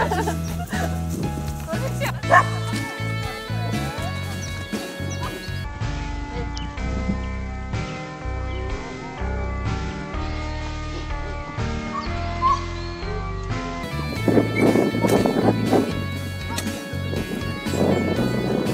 To